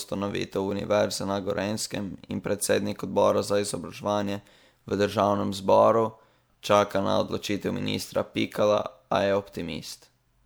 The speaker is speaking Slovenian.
ustanovitev Univerze na Gorenjskem in predsednik odbora za izobraževanje v državnem zboru, čaka na odločitev ministra Pikala, a je optimist.